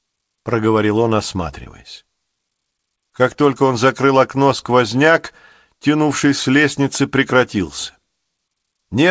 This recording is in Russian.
— проговорил он, осматриваясь. Как только он закрыл окно, сквозняк, тянувший с лестницы, прекратился.